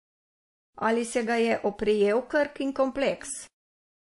Ali se ga je oprijel Krkin kompleks?